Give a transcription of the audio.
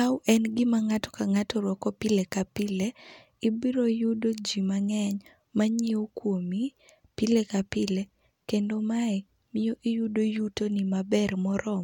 lao en gima ngato ka ngato rwako pile ka pile, ibiro yudo jii mangeny manyiew kuomi pile ka pile kendo mae miyo iyudo yutoni maber maromo